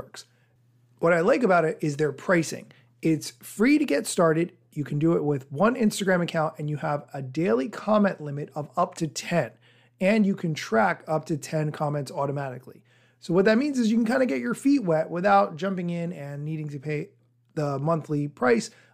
works. What I like about it is their pricing. It's free to get started. You can do it with one Instagram account and you have a daily comment limit of up to 10. And you can track up to 10 comments automatically. So, what that means is you can kind of get your feet wet without jumping in and needing to pay the monthly price